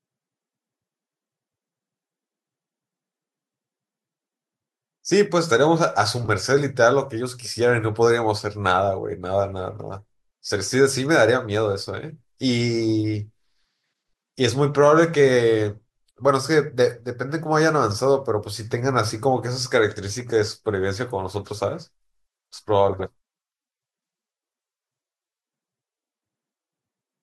Sí, pues estaríamos a, a su merced literal lo que ellos quisieran y no podríamos hacer nada, güey. Nada, nada, nada. O sea, sí, sí me daría miedo eso, ¿eh? Y. Y es muy probable que, bueno, es que de- depende cómo hayan avanzado, pero pues si tengan así como que esas características de supervivencia como nosotros, ¿sabes? Es probable.